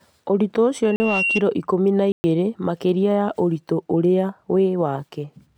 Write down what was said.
ũritu ũcio ni wa kiro ikũmi na igĩrĩ makĩria ya ũritu ũrĩa wĩ wake